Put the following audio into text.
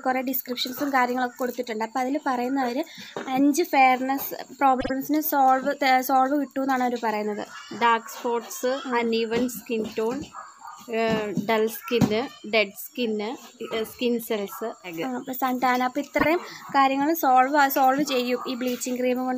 കുറേ ഡിസ്ക്രിപ്ഷൻസും കാര്യങ്ങളൊക്കെ കൊടുത്തിട്ടുണ്ട് അപ്പൊ അതിൽ പറയുന്നവർ അഞ്ച് ഫെയർനെസ് പ്രോബ്ലംസിന് സോൾവ് സോൾവ് കിട്ടുമെന്നാണ് അവർ പറയുന്നത് dark spots uneven skin tone dull skin dead skin skin cells അപ്പോൾ സൺടാൻ അപ്പോൾ ഇത്രയും കാര്യങ്ങൾ സോൾവ് സോൾവ് ചെയ്യും ഈ ബ്ലീച്ചിങ് ക്രീം